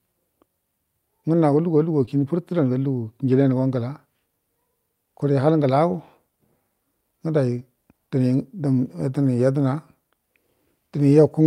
nga nago luguwa lugukin furəturanga lugu ujiliyanə gone gəla kure hall agəla ago nga dai dam dənai yedəna'a dənai iyeku